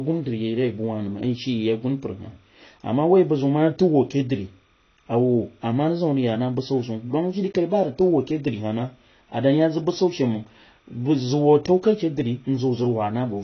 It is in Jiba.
gundiri yeh ri wuh nam a yeh she yeh yeh gunmpar hah, ama wah bu zam na rig tau wuh keh dri a wuh ama zau a rig yahnah busha zeun dang jirikai ba a rig tau wuh keh dri nah na a dan yeh za bushu she mang bu zang wuh atau kai keu dri nzang wih zang rig wah nah bo